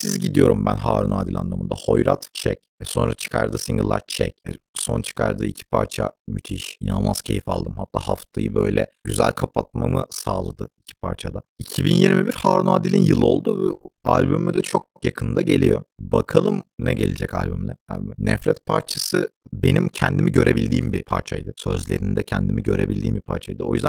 gidiyorum ben Harun Adil anlamında. Hoyrat çek. E sonra çıkardığı single'lar çek. E son çıkardığı iki parça müthiş. İnanılmaz keyif aldım. Hatta haftayı böyle güzel kapatmamı sağladı iki parçada. 2021 Harun Adil'in yılı oldu ve Albümü de çok yakında geliyor. Bakalım ne gelecek albümle. Yani Nefret parçası benim kendimi görebildiğim bir parçaydı. Sözlerinde kendimi görebildiğim bir parçaydı. O yüzden